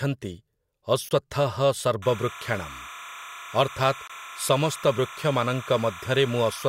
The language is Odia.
କହିଛନ୍ତି, 'ଅଶ୍ୱତ୍ଥଃ ସର୍ବବୃକ୍ଷାଣାଂ', ଅର୍ଥାତ୍ ସମସ୍ତ ବୃକ୍ଷମାନଙ୍କ ମଧ୍ୟରେ ମୁଁ